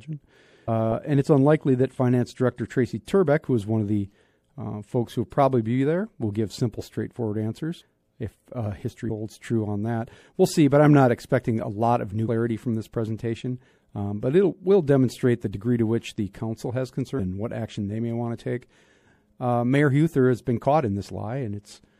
Uh, and it's unlikely that finance director Tracy Turbak, who is one of the uh, folks who will probably be there, will give simple, straightforward answers if uh, history holds true on that. We'll see, but I'm not expecting a lot of new clarity from this presentation. Um, but it will demonstrate the degree to which the council has concerns and what action they may want to take. Uh, Mayor Huther has been caught in this lie, and it's